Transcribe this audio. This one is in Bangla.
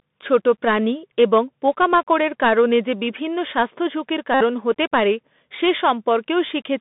ছোট প্রাণী এবং পোকামাকড়ের কারণে যে বিভিন্ন স্বাস্থ্যঝুঁকির কারণ হতে পারে সে সম্পর্কেও শিখেছি।